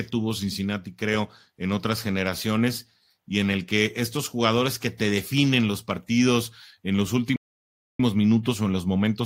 tuvo Cincinnati, creo, en otras generaciones y en el que estos jugadores que te definen los partidos en los últimos minutos o en los momentos